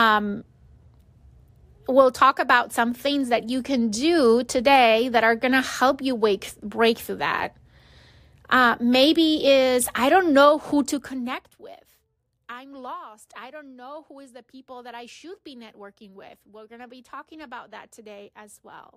Um, we'll talk about some things that you can do today that are going to help you wake, break through that. Uh, maybe is I don't know who to connect with. I'm lost. I don't know who is the people that I should be networking with. We're going to be talking about that today as well.